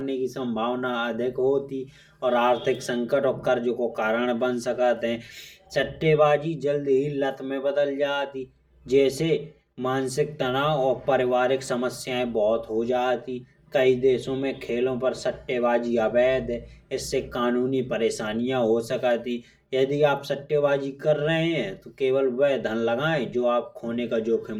की संभावना अधिक होत। ही अउर आर्थिक संकट अउर कर्ज को कारण बन सकत है। सट्टे बाजी जल्दी ही लत में बदल जात। ही जिससे मानसिक तनाव अउर पारिवारिक समस्याएं बहुत हो जात हैं। कइ देशों में खेलों में सट्टे बाजी अवैध है इसे कानूनी परेशानियां हो सकत। ही यदि आप सट्टे बाजी कर रहे हैं तो केवल वह धन लगायें जो आप खोने का जोखिम